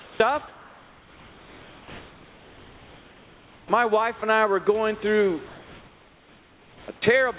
stuff. My wife and I were going through a terrible